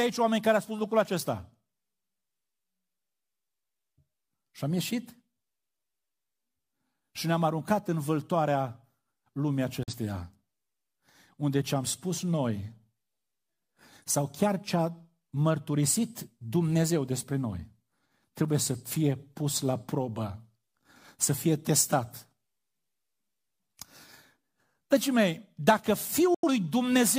aici oameni care a spus lucrul acesta. Și am ieșit și ne-am aruncat în vâltoarea lumii acesteia, unde ce am spus noi, sau chiar ce a mărturisit Dumnezeu despre noi, trebuie să fie pus la probă, să fie testat. Deci, mei, dacă Fiul lui Dumnezeu,